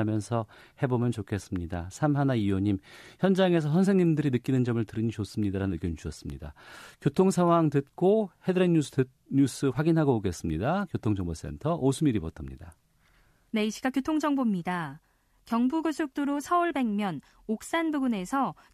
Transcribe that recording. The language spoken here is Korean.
개선하면서 해보면 좋겠습니다. 삼하나이호님, 현장에서 선생님들이 느끼는 점을 들으니 좋습니다라는 의견 주셨습니다. 교통 상황 듣고 헤드라인 뉴스, 듣, 뉴스 확인하고 오겠습니다. 교통정보센터 오수미 리버터입니다. 네, 이 시각 교통정보입니다. 경부고속도로 서울 백면 옥산 부근에서